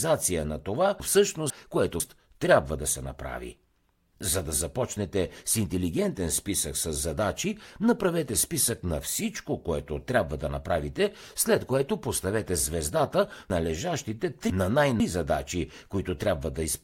на това, което всъщност трябва да се направи. За да започнете с интелигентен списък с задачи, направете списък на всичко, което трябва да направите, след което поставете звездата на най-належащите три задачи, които трябва да